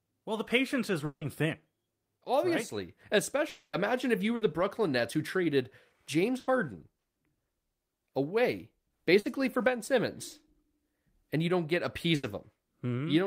Well, the patience is thin. Obviously, right? especially imagine if you were the Brooklyn Nets who traded James Harden away basically for Ben Simmons and you don't get a piece of him. Mm-hmm. You